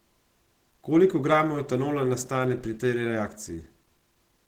Koliko gramov etanola nastane pri tej reakciji?